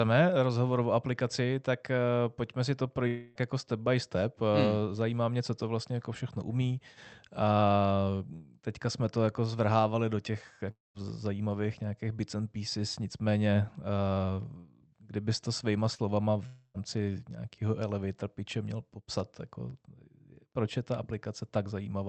rozhovor o aplikaci, tak eh, pojďme si to projít jako step by step. Eh, hmm. Zajímá mě, co to vlastně jako všechno umí. Teďka jsme to jako zvrhávali do těch jako zajímavých nějakých bits and pieces, nicméně eh, kdybys to svýma slovama v rámci nějakého elevator pitche měl popsat, jako proč je ta aplikace tak zajímavá,